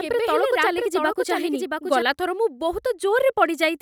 କେବେ ହେଲେ ରାମ୍ପ୍‌ରେ ତଳକୁ ଚାଲିକି ଯିବାକୁ ଚାହେଁନି । ଗଲା ଥର ମୁଁ ବହୁତ ଜୋର୍‌ରେ ପଡ଼ିଯାଇଥିଲି